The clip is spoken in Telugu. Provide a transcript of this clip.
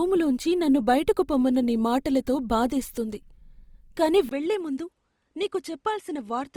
రూములోంచి నన్ను బయటకు పొమ్మన్న నీ మాటలతో బాధేస్తుంది, కానీ వెళ్ళే ముందు నీకు చెప్పాల్సిన